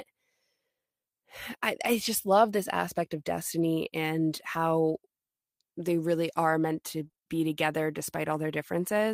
I, I just love this aspect of destiny and how they really are meant to be together despite all their differences